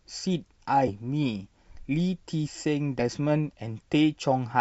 Seet Ai Mee Lee Ti Seng Desmond and Tay Chong